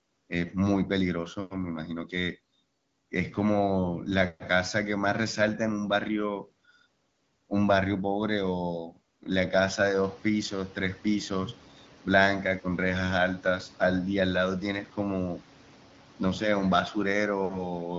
es muy peligroso. Me imagino que es como la casa que más resalta en un barrio, un barrio pobre o la casa de dos pisos, tres pisos, blanca, con rejas altas. Al día al lado tienes como, no sé, un basurero o